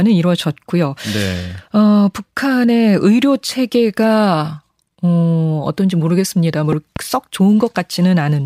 이루어졌고요. 네. 어, 북한의 의료 체계가 어, 어떤지 모르겠습니다. 뭐 썩 좋은 것 같지는